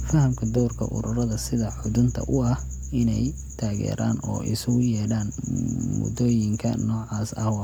Fahamka doorka ururada sida xudunta u ah inay taageeraan oo isugu yeedhaan moodooyinka noocaas ah waa